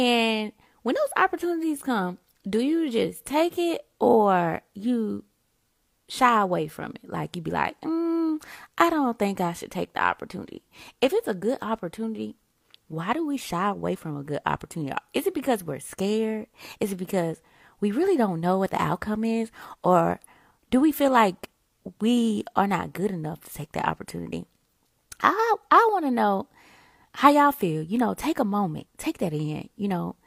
And when those opportunities come, do you just take it or you shy away from it? Like you be like, mm, I don't think I should take the opportunity. If it's a good opportunity, why do we shy away from a good opportunity? Is it because we're scared? Is it because we really don't know what the outcome is? Or do we feel like we are not good enough to take that opportunity? I I want to know how y'all feel. You know, take a moment, take that in, you know,